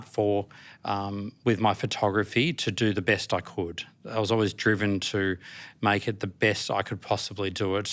for um, with my photography to do the best I could. I was always driven to make it the best I could possibly do it.